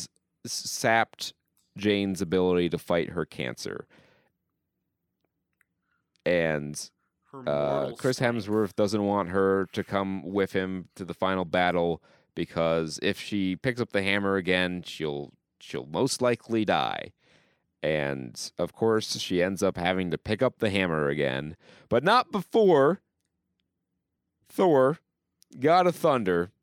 sapped Jane's ability to fight her cancer, and uh, Chris Hemsworth doesn't want her to come with him to the final battle because if she picks up the hammer again, she'll she'll most likely die. And of course, she ends up having to pick up the hammer again, but not before Thor, God of Thunder,